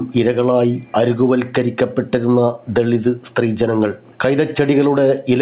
ഇരകളായി അരുകുവൽക്കരിക്കപ്പെട്ടിരുന്ന Dalit സ്ത്രീജനങ്ങൾ കൈതച്ചെടികളുടെ